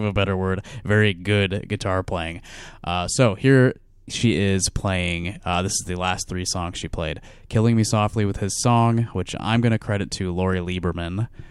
of a better word, very good guitar playing. Uh, so here she is playing. Uh, this is the last three songs she played. Killing Me Softly with his song, which I'm going to credit to Lori Lieberman